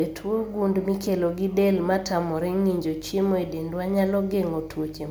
e tuo gund mikelo gi del matamore ng'injo chiemo e dendwa nyalo geng'o tuoche